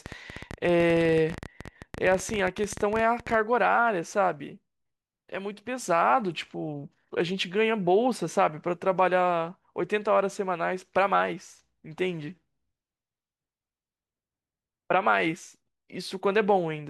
é, é assim, a questão é a carga horária, sabe, é muito pesado, tipo, a gente ganha bolsa, sabe, Pra trabalhar 80 horas semanais pra mais, entende? Pra mais, isso quando é bom ainda,